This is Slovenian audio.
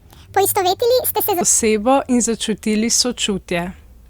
Poistovetili ste se z osebo in začutili sočutje.